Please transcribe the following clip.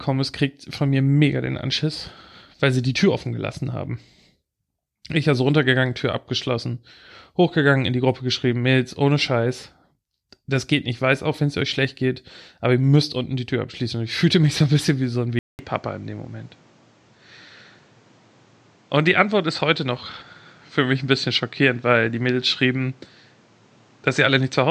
gekommen ist, kriegt von mir mega den Anschiss weil sie die Tür offen gelassen haben. Ich also runtergegangen, Tür abgeschlossen, hochgegangen, in die Gruppe geschrieben, Mails ohne Scheiß. Das geht nicht, ich weiß auch, wenn es euch schlecht geht, aber ihr müsst unten die Tür abschließen. Und ich fühlte mich so ein bisschen wie so ein WG-Papa in dem Moment. Und die Antwort ist heute noch für mich ein bisschen schockierend, weil die Mädels schrieben, dass sie alle nicht zu